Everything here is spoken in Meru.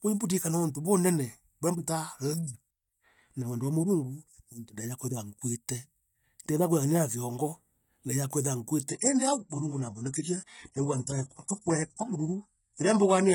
Buu ibu ndikanaa untu bunene bura mbitaa, luck, na wendo bwa Murungu, nuntu ndejaa kwithira nkuite. inya a kiongo. ndeejaa kwithira nkuite, iindi au, Murungu naambonokerie na aunga ntuku eekwa bururu ira mbugaa ne